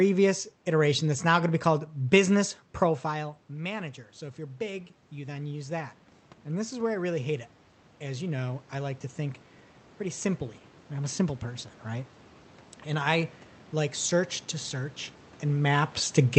previous iteration that's now going to be called Business Profile Manager. So if you're big, you then use that. And this is where I really hate it. As you know, I like to think pretty simply. I'm a simple person, right? And I like search to search and maps to